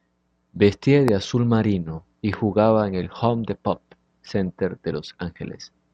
Vestía de azul marino, y jugaba en el Home Depot Center de Los Ángeles.